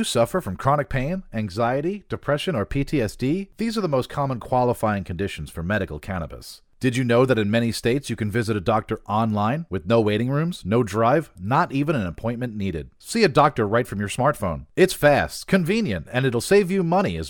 suffer from chronic pain, anxiety, depression, or PTSD? These are the most common qualifying conditions for medical cannabis. Did you know that in many states you can visit a doctor online with no waiting rooms, no drive, not even an appointment needed? See a doctor right from your smartphone. It's fast, convenient, and it'll save you money as